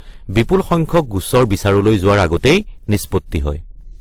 বিপুল সংখ্যক গোচৰ বিচাৰলৈ যোৱাৰ আগতেই নিষ্পত্তি হয়।